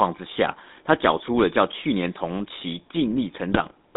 况之下，它缴出了较去年同期净利成长二